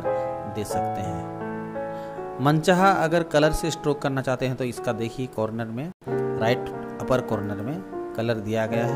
दे सकते हैं मनचाहा अगर कलर से स्ट्रोक करना चाहते हैं तो इसका देखिए कॉर्नर में राइट अपर कॉर्नर में कलर दिया गया है